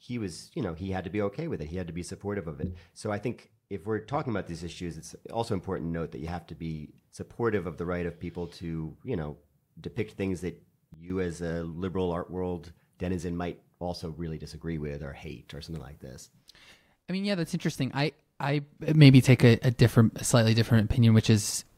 he was, you know, he had to be okay with it. He had to be supportive of it. So I think if we're talking about these issues, it's also important to note that you have to be supportive of the right of people to, you know, depict things that you as a liberal art world denizen might also really disagree with or hate or something like this. I mean, yeah, that's interesting. I I maybe take a, a different, a slightly different opinion, which is